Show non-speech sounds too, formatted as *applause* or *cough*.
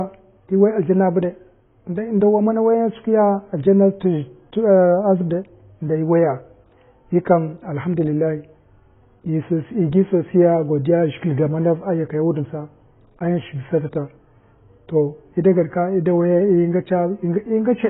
iwai aljana bida adawa mana wai aljana *hesitation* azibide ndawa yikam alhamdulillah i gi sosi godiya a zhiklega mana yakaya wudum sa an shig satata